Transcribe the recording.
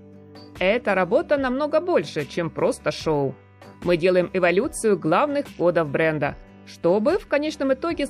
эта работа намного больше, чем просто шоу. Мы делаем эволюцию главных кодов бренда, чтобы в конечном итоге